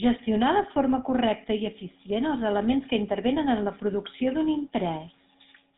Gestionar de forma correcta i eficient els elements que intervenen en la producció d'un imprés.